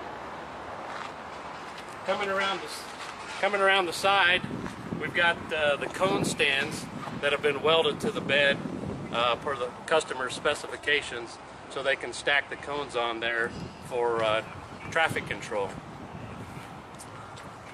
Coming around the, coming around the side we've got uh, the cone stands that have been welded to the bed uh, per the customer's specifications so they can stack the cones on there for uh, traffic control.